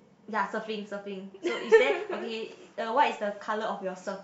yea surfing surfing so is there okay uh what is the colour of your surf